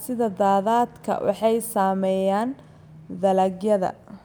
sida daadadka waxay saameeyaan dalagyada.